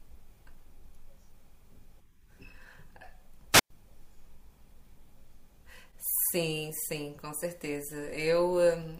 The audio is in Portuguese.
Sim, sim, com certeza. Eu hum,